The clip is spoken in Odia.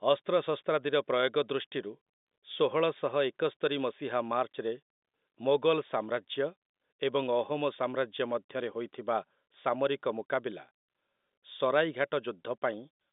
ଅସ୍ତ୍ରଶସ୍ତ୍ରାଦିର ପ୍ରୟୋଗ ଦୃଷ୍ଟିରୁ, ଷୋହଳଶହ ଏକସ୍ତରୀ ମସିହା ମାର୍ଚ୍ଚରେ ମୋଗଲ୍‌ ସାମ୍ରାଜ୍ୟ ଏବଂ ଅହୋମ୍ ସାମ୍ରାଜ୍ୟ ମଧ୍ୟରେ ହୋଇଥିବା ସାମରିକ ମୁକାବିଲା, ସରାଇଘାଟ ଯୁଦ୍ଧ ପାଇଁ